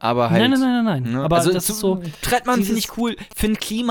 Aber halt. Nein, nein, nein, nein. nein. Ne? Aber also, das ist so. Trettmann finde ich cool. Finn Kliman